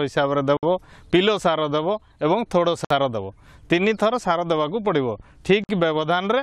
ହିସାବରେ ଦେବ ପିଲୋ ସାର ଦେବ ଏବଂ ଥୋଡ଼ ସାର ଦେବ ତିନିଥର ସାର ଦେବାକୁ ପଡ଼ିବ ଠିକ୍ ବ୍ୟବଧାନରେ